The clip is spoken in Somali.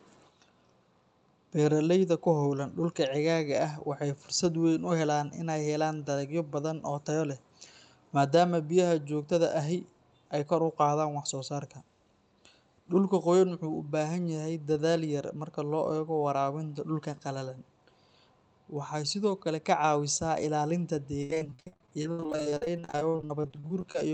Beeralayda ku hawlan dhulka ceegaaga ah waxay fursad weyn u helaan inay helaan dalagyo badan oo tayo leh, maadaama biyaha joogtada ahi ay kor u qaadaan wax-soosaarka. Dhulka qoyan wuxuu u baahan yahay dadaal yar marka loo eego waraabinta dhulka qalalan. Waxay sidoo kale ka caawisaa ilaalinta deegaanka, iyadoo la yaraynayo nabaad guurka iyo